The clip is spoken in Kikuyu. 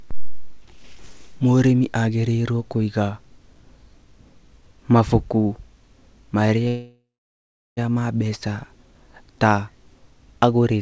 Mũrĩmi agĩrĩirwo kũiga mabuku marĩa ma mbeca ta; agũrĩte